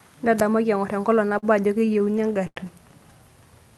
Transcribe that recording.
ntadamuaki engor enkolong nabo ajo keyieuni engarri